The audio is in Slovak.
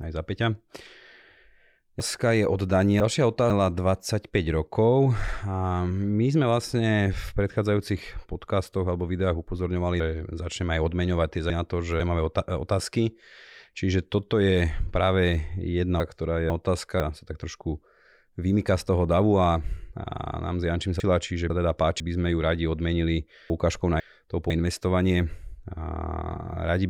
aj za Peťa. Ďalšia otázka je od Daniela 25 rokov. A my sme vlastne v predchádzajúcich podcastoch alebo videách upozorňovali na to, že začneme aj odmeňovať tie zaujímavé otázky. Čiže toto je práve jedna otázka, ktorá ja sa tak trošku vymýka z toho davu a, a nám s Jančím sa teda páčila, čiže by sme ju radi odmenili tou poukážkou na investovanie a radi